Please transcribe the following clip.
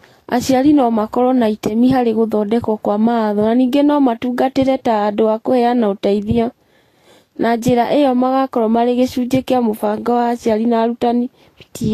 Aciari no makorwo na itemi harĩ gũthondekwo kwa mawatho na ningĩ no matungatĩre ta andũ a kũheana ũteithio, na njĩra ĩyo magakorwo marĩ gĩcunjĩ kĩa Mũbango wa Aciari na Arutani (PTA).